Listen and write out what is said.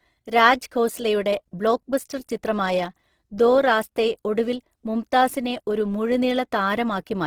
രാജ് ഖോസ്ലയുടെ ബ്ലോക്ക്ബസ്റ്റർ ചിത്രമായ ദോ റാസ്തേ ഒടുവിൽ മുംതാസിനെ ഒരു മുഴുനീള താരമാക്കി